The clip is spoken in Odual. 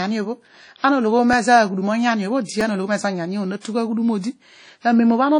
bho ana ologhomio mizo aghudum anyani: bho odi mezo onyani bho na tugh aghudun odi amen obho ana